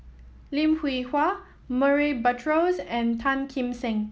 Lim Hwee Hua Murray Buttrose and Tan Kim Seng